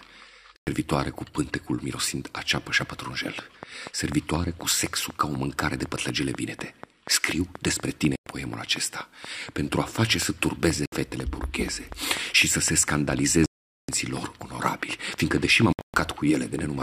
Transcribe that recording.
servitoare cu pântecul mirosind a ceapă și a pătrunjel, servitoare cu sexul ca o mâncare de pătlăgele vinete, Scriu despre tine poemul acesta, pentru a face să turbeze fetele burgheze și să se scandalizeze părinții lor onorabili, fiindcă deși m-am culcat cu ele de nenumărate